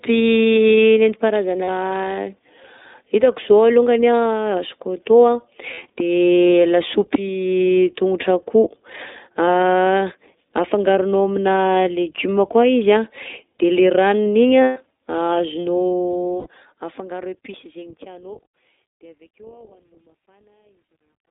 nenti-paharazana hitako zao alongany azoko atao anh de lasopy tongotra akoho, anfagaronao aminà legioma koa izy anh de lay ranony igny azonao afangaro episy zaigny tianao de avy akeo hohaninao mafana izy roy